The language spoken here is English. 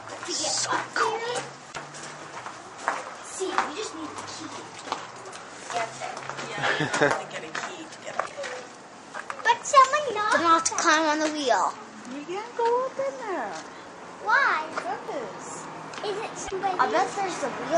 so cool. see, we just need the key to get there. Yeah, get a key to get up there. But someone knocked. i to climb on the wheel. You can't go up in there. Why? Purpose. Is it somebody? I bet there's a wheel.